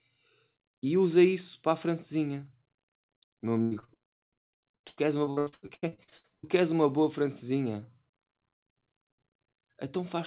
e usa isso para a francesinha. Meu amigo, tu queres uma boa, tu queres uma boa francesinha? Então faz